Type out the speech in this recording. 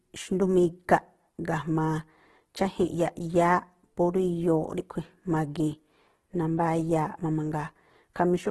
xndú miga̱ꞌ ga̱jma̱a cháji̱nꞌ yaꞌyááꞌ, púrú iyooꞌ ríꞌkhui̱ ma̱gi̱i̱n. Nambáyaaꞌ má mangaa. Khamí